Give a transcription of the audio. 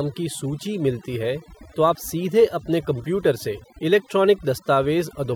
की सूची मिलती है, तो आप सीधे अपने कंप्यूटर से इलेक्ट्रॉनिक दस्तावेज़